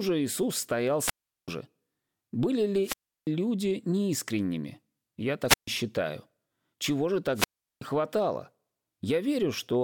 же Иисус стоял снаружи? Были ли люди неискренними? Я так считаю. Чего же тогда хватало? Я верю, что